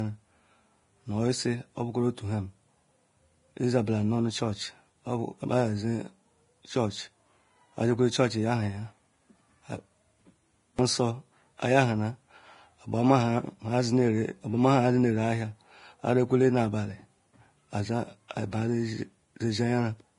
eyara nu oshishi obukoriri otu ham. Ezi obula bu church ma nu church ajikwelan church yahaya nso ayahana gbahama nha azi ne aji ahia, arikwela nu abali ababa zi sho anyara